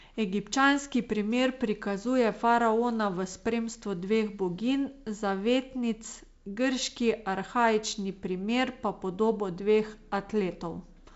Egipčanski primer prikazuje faraona v spremstvu dveh boginj, zavetnic, grški arhaični primer pa podobo dveh atletov.